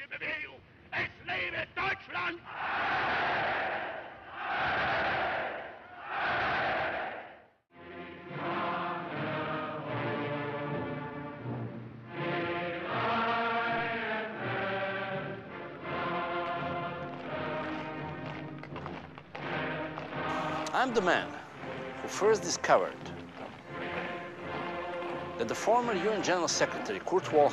Bewegung! Es lebe Deutschland! I'm the man who first discovered that the former UN General Secretary Kurt